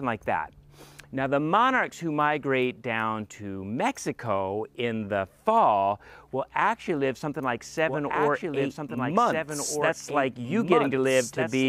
like that. Now the monarchs who migrate down to Mexico in the fall will actually live something like seven or eight months. That's like you getting to live to be